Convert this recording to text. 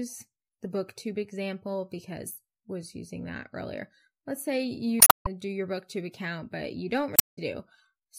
the booktube example because was using that earlier. Let's say you want to do your booktube account, but you don't really know what to do.